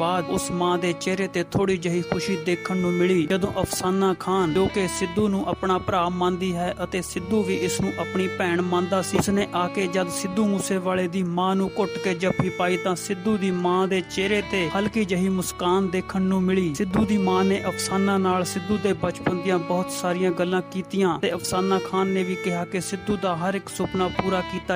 ਬਾਅਦ ਉਸ ਮਾਂ ਦੇ ਚਿਹਰੇ ਤੇ ਥੋੜੀ ਜਹੀ ਖੁਸ਼ੀ ਦੇਖਣ ਨੂੰ ਮਿਲੀ ਜਦੋਂ ਅਫਸਾਨਾ ਖਾਨ ਜੋ ਕਿ ਸਿੱਧੂ ਨੂੰ ਆਪਣਾ ਭਰਾ ਮੰਨਦੀ ਹੈ ਅਤੇ ਸਿੱਧੂ ਵੀ ਇਸ ਨੂੰ ਆਪਣੀ ਭੈਣ ਮੰਨਦਾ ਸੀ ਉਸਨੇ ਆ ਕੇ ਜਦ ਸਿੱਧੂ ਮੂਸੇਵਾਲੇ ਦੀ ਮਾਂ ਨੂੰ ਘੁੱਟ ਕੇ ਜੱਫੀ ਪਾਈ ਤਾਂ ਸਿੱਧੂ ਦੀ ਮਾਂ ਦੇ ਚਿਹਰੇ ਤੇ ਤੇ ਹਲਕੀ ਜਹੀ ਮੁਸਕਾਨ ਦੇਖਣ ਨੂੰ ਮਿਲੀ ਸਿੱਧੂ ਦੀ ਮਾਂ ਨੇ ਅਫਸਾਨਾ ਨਾਲ ਸਿੱਧੂ ਦੇ ਬਚਪਨ ਦੀਆਂ ਬਹੁਤ ਸਾਰੀਆਂ ਗੱਲਾਂ ਕੀਤੀਆਂ ਤੇ ਅਫਸਾਨਾ ਖਾਨ ਨੇ ਵੀ ਕਿਹਾ ਕਿ ਸਿੱਧੂ ਦਾ ਹਰ ਇੱਕ ਸੁਪਨਾ ਪੂਰਾ ਕੀਤਾ